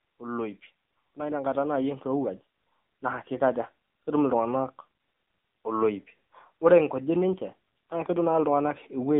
naa ore te nkata nai enkirewaj, naa keikoja, ketum ltunganak eloip, ore nkujit ninche naa ketum naa ltunganaka eweji